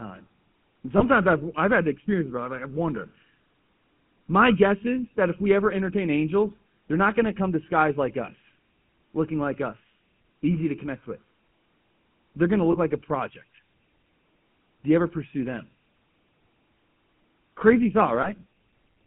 time. And sometimes I've, I've had experiences where I've wondered. My guess is that if we ever entertain angels, they're not going to come disguised like us, looking like us, easy to connect with. They're going to look like a project. Do you ever pursue them? Crazy thought, right?